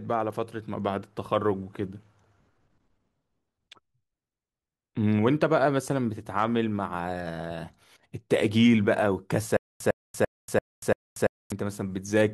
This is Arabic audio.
بقى على فترة ما بعد التخرج وكده أمم، وانت بقى مثلا بتتعامل مع التأجيل بقى والكسل انت مثلا بتذاكر